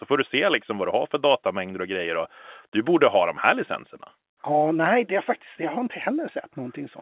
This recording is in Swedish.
så får du se liksom vad du har för datamängder och grejer. Och du borde ha de här licenserna. Ja, nej, det är faktiskt, jag har inte heller sett någonting